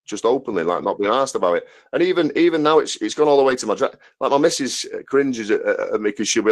just openly, like not being asked about it. And even even now, it's it's gone all the way to my dra- like my missus uh, cringes at, at me because she'll be